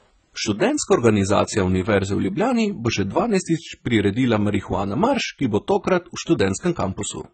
Študentska organizacija Univerze v Ljubljani bo že dvanajstič priredila Marihuana marš, ki bo tokrat v Študentskem kampusu.